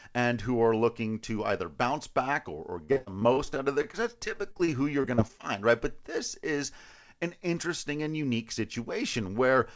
and who are looking to either bounce back or, or get the most out of there, because that's typically who you're going to find, right? But this is an interesting and unique situation where